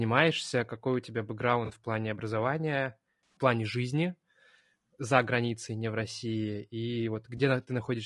занимаешься, какой у тебя бэкграунд в плане образования, в плане жизни за границей, не в России, и вот где ты находишься